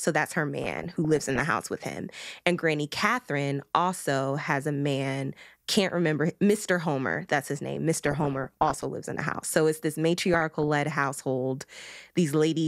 So that's her man who lives in the house with him. And Granny Catherine also has a man, can't remember, Mr. Homer, that's his name. Mr. Homer also lives in the house. So it's this matriarchal led household, these ladies,